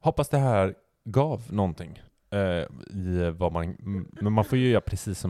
Hoppas det här gav någonting. Eh, i vad man, mm, men man får ju göra precis som